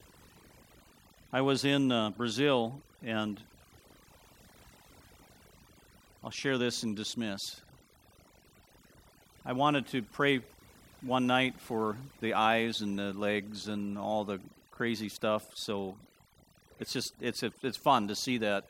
I was in uh, Brazil, and I'll share this and dismiss. I wanted to pray one night for the eyes and the legs and all the crazy stuff, so it's just it's it's fun to see that